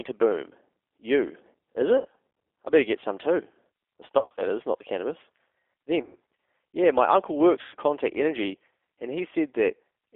to boom. You. Is it? I better get some too. The stocks, that is, not the cannabis. Them. Yeah, my uncle works Contact Energy, and he said that